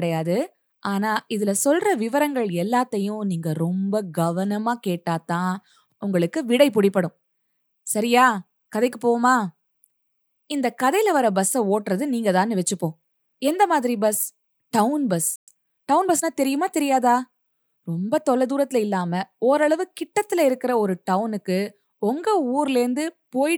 கிடையாது ஆனா இதுல சொல்ற விவரங்கள் எல்லாத்தையும் நீங்க ரொம்ப கவனமா தான் உங்களுக்கு விடை பிடிப்படும் சரியா கதைக்கு போவோமா இந்த கதையில வர பஸ்ஸை ஓட்டுறது நீங்க தான் வச்சுப்போம் எந்த மாதிரி பஸ் டவுன் பஸ் டவுன் பஸ்னா தெரியுமா தெரியாதா ரொம்ப தொலை தூரத்துல இல்லாம ஓரளவு கிட்டத்துல இருக்கிற ஒரு டவுனுக்கு உங்க ஊர்லேருந்து போயிட்டு